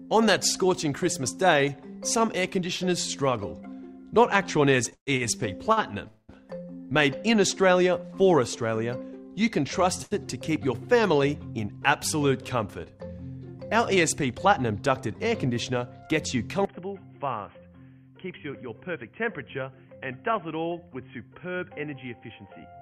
On that scorching Christmas day, some air conditioners struggle. Not Actron ESP Platinum. Made in Australia for Australia, you can trust it to keep your family in absolute comfort. Our ESP Platinum ducted air conditioner gets you comfortable fast, keeps you at your perfect temperature, and does it all with superb energy efficiency.